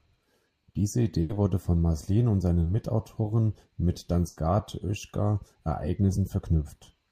Diese Idee wurde von Maslin und seinen Mitautoren mit Dansgaard-Oeschger Ereignissen verknüpft.